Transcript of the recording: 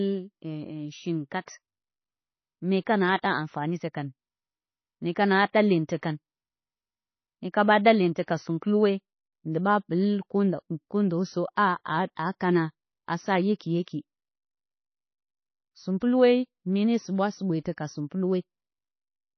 shingɨn kat mye kana ɗa kan. mye kana ɗa lyentǝ kan. Hye ka ɓa ɗa lyentǝ ka sunpuluwe, ndi ɓa ɓɨl ndo sǝ a aa kana. A sa reki reki. Sunpuluwe mye ne suɓwa suɓweetǝ ka sunpuluwe,